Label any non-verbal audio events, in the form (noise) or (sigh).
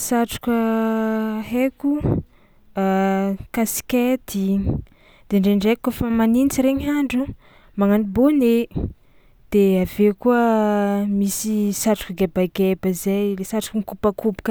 satroka haiko: (hesitation) kasikety de ndraindraiky kaofa manintsy regny handro magnano bonnet de avy eo koa misy satroka gebageba zay le satroka mikopakopaka